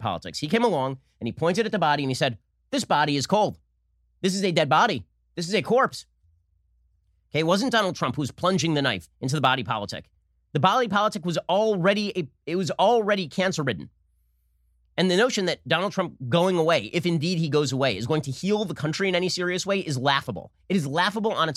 politics. He came along and he pointed at the body and he said, This body is cold. This is a dead body. This is a corpse. Okay, it wasn't Donald Trump who's plunging the knife into the body politic. The body politic was already a, it was already cancer ridden. And the notion that Donald Trump going away, if indeed he goes away, is going to heal the country in any serious way is laughable. It is laughable on its